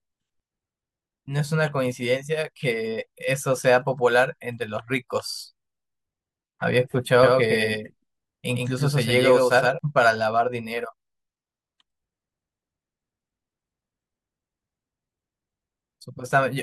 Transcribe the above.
no es una coincidencia que eso sea popular entre los ricos. Había escuchado que incluso se llega a usar para lavar dinero. Supuestamente, yo